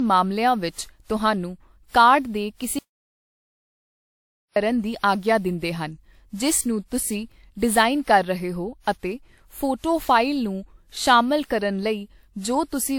ਮਾਮਲਿਆਂ ਵਿੱਚ, ਤੁਹਾਨੂੰ ਕਾਰਡ ਦੇ ਕਿਸੇ ਕਰਨ ਦੀ ਆਗਿਆ ਦਿੰਦੇ ਹਨ ਜਿਸ ਨੂੰ ਤੁਸੀਂ ਡਿਜ਼ਾਈਨ ਕਰ ਰਹੇ ਹੋ ਅਤੇ ਫੋਟੋ ਫਾਇਲ ਨੂੰ ਸ਼ਾਮਲ ਕਰਨ ਲਈ ਜੋ ਤੁਸੀਂ